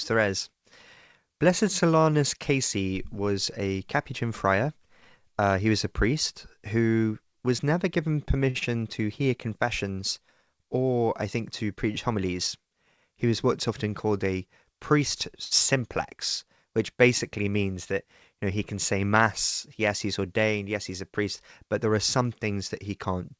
Thérèse. Blessed Solanus Casey was a Capuchin friar. Uh, he was a priest who was never given permission to hear confessions or, I think, to preach homilies. He was what's often called a priest simplex, which basically means that you know he can say mass. Yes, he's ordained. Yes, he's a priest, but there are some things that he can't